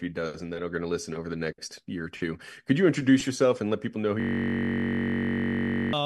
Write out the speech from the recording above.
dozen that are going to listen over the next year or two, could you introduce yourself and let people know who well,